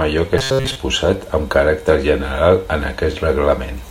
allò que s'ha disposat, amb caràcter general, en aquest Reglament.